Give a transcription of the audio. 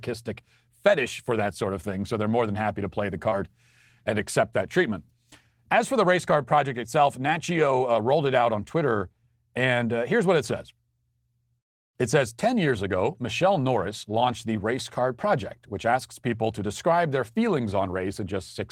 masochistic fetish for that sort of thing. So they're more than happy to play the card and accept that treatment. As for the race card project itself, Nat Geo uh, rolled it out on Twitter. And uh, here's what it says it says 10 years ago, Michelle Norris launched the Race Card Project, which asks people to describe their feelings on race in just six